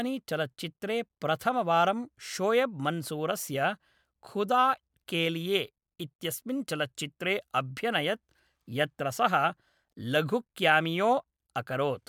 चलच्चित्रे प्रथमवारं शोयेब् मन्सूरस्य ख़ुदा के लिए इत्यस्मिन् चलच्चित्रे अभ्यनयत्, यत्र सः लघुक्यामियो अकरोत्।